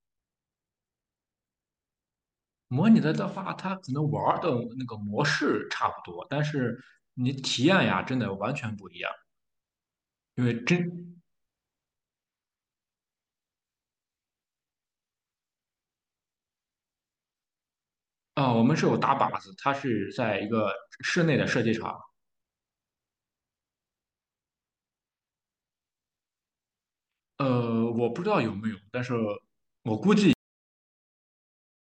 模拟的的话，它可能玩的那个模式差不多，但是你体验呀，真的完全不一样。因为真啊、我们是有打靶子，它是在一个室内的射击场，呃，我不知道有没有，但是我估计